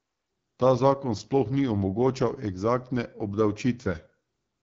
Ta zakon sploh ni omogočal eksaktne obdavčitve.